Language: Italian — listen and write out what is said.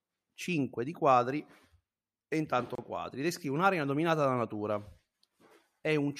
5 di quadri e intanto quadri. Descrivo un'area dominata dalla natura. È un